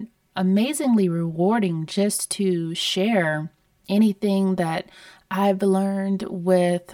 amazingly rewarding just to share anything that I've learned with